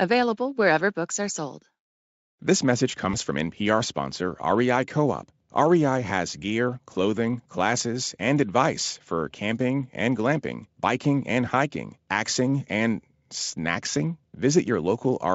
Available wherever books are sold. This message comes from NPR sponsor REI Co op. REI has gear, clothing, classes, and advice for camping and glamping, biking and hiking, axing and snacksing. Visit your local